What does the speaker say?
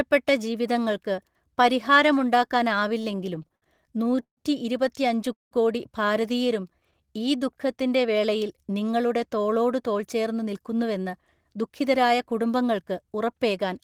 നഷ്ടപ്പെട്ട ജീവിതങ്ങള്‍ക്ക് പരിഹാരമുണ്ടാക്കാനാവില്ലെങ്കിലും നൂറ്റി ഇരുപത്തിയഞ്ചുകോടി ഭാരതീയരും ഈ ദുഃഖത്തിന്റെ വേളയില്‍ നിങ്ങളുടെ തോളോടു തോള്‍ ചേര്‍ന്നു നില്‍ക്കുന്നുവെന്ന് ദുഃഖിതരായ കുടുംബങ്ങള്‍ക്ക് ഉറപ്പേകാന്‍